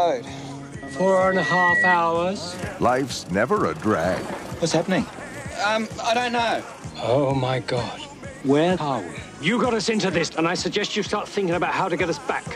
Four and a half hours. Life's never a drag. What's happening? Um, I don't know. Oh, my God. Where are we? You got us into this, and I suggest you start thinking about how to get us back.